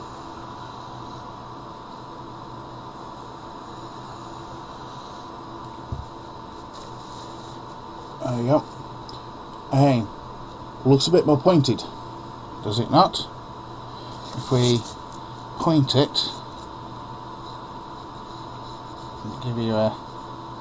looks a bit more pointed, does it not? If we point it, give you a